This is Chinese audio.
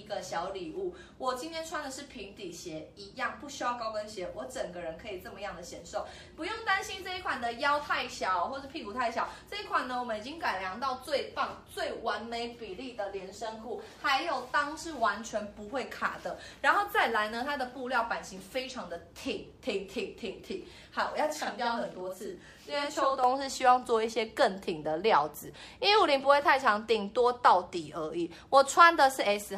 个小礼物。我今天穿的是平底鞋，一样不需要高跟鞋，我整个人可以这么样的显瘦。不用担心这一款的腰太小或者屁股太小，这一款呢，我们已经改良到最棒、最完美比例的连身裤，还有裆是完全不。不会卡的，然后再来呢，它的布料版型非常的挺挺挺挺挺，好，我要强调很多次，因为秋冬是希望做一些更挺的料子，一五零不会太长，顶多到底而已。我穿的是 S